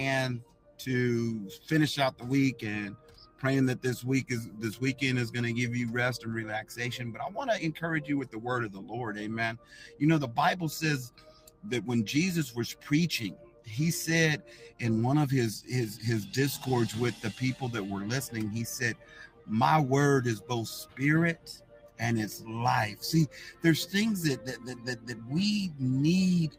can to finish out the week and praying that this week is this weekend is going to give you rest and relaxation but i want to encourage you with the word of the lord amen you know the bible says that when Jesus was preaching, he said in one of his, his, his discords with the people that were listening, he said, My word is both spirit and it's life. See, there's things that, that, that, that, that we need